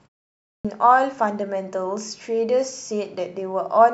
in oil fundamentals traders said that there were